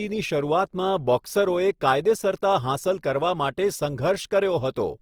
સદીની શરૂઆતમાં, બોક્સરોએ કાયદેસરતા હાંસલ કરવા માટે સંઘર્ષ કર્યો હતો.